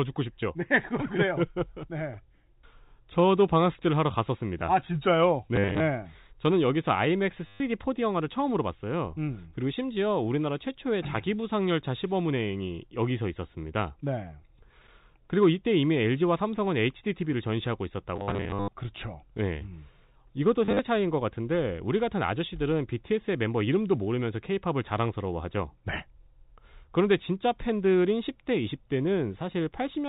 죽고 싶죠. 네, 그건 그래요. 네. 저도 방학숙제를 하러 갔었습니다. 아, 진짜요? 네. 네. 저는 여기서 IMAX 3D 4D 영화를 처음으로 봤어요. 음. 그리고 심지어 우리나라 최초의 자기부상열차 시범운행이 여기서 있었습니다. 네. 그리고 이때 이미 LG와 삼성은 HDTV를 전시하고 있었다고 하네요. 그렇죠. 네. 음. 이것도 세대 차이인 것 같은데 우리 같은 아저씨들은 BTS의 멤버 이름도 모르면서 K-팝을 자랑스러워하죠. 네. 그런데 진짜 팬들인 10대, 20대는 사실 80년대,